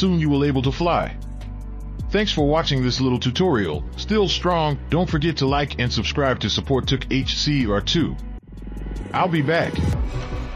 soon you will able to fly. Thanks for watching this little tutorial. Still strong, don't forget to like and subscribe to support Touk HCR2. I'll be back.